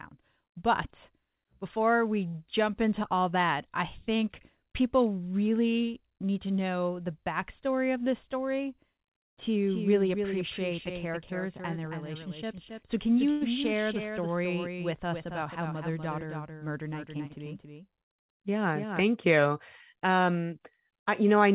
town. But before we jump into all that, I think people really need to know the backstory of this story to really appreciate the characters and their relationships. So, can you share the story with us about how Mother Daughter Murder Night came to be? Yeah, thank you. Um, I, you know, I